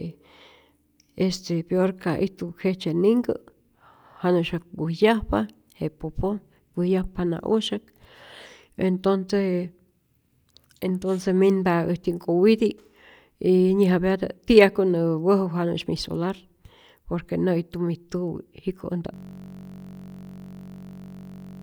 este pyor ka ijtu jejtzye ninhkä janu'syak wäjyajpa je popó, wäjyajpa jana'usyak, entonce entonce minpa äjtyä nkowiti' y nyäjapyatä ti'yajku nä wäju janu'sy mi solar por que nä'ijtumij tuwi', jiko äj nta't